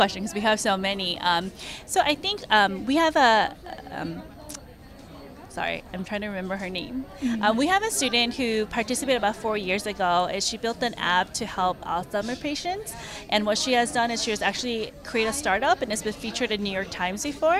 question because we have so many. Um, so I think um, we have a um, sorry, I'm trying to remember her name. Mm-hmm. Um, we have a student who participated about four years ago, and she built an app to help Alzheimer patients. And what she has done is she has actually created a startup, and it's been featured in New York Times before.